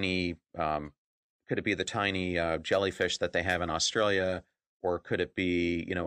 tiny, um, could it be the tiny uh, jellyfish that they have in Australia? or could it be you know